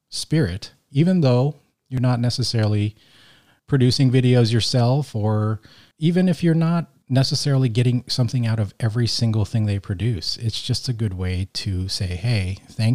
spirit, even though you're not necessarily producing videos yourself or even if you're not necessarily getting something out of every single thing they produce. It's just a good way to say, hey, thank